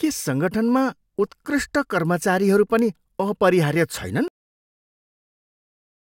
के सङ्गठनमा उत्कृष्ट कर्मचारीहरू पनि अपरिहार्य छैनन्?